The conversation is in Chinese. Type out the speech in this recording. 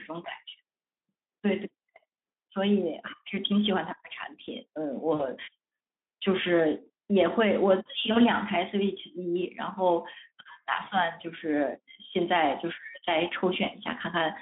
种感觉，对对。所以还是挺喜欢它的产品。嗯，我就是也会我自己有两台 Switch 一，然后呃打算就是现在就是再抽选一下，看看